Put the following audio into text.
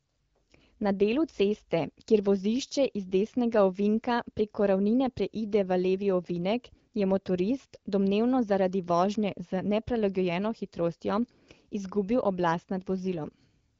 Na delu ceste, kjer vozišče iz desnega ovinka preko ravnine preide v levi ovinek, je motorist, domnevno zaradi vožnje z neprilagojeno hitrostjo, izgubil oblast nad vozilom.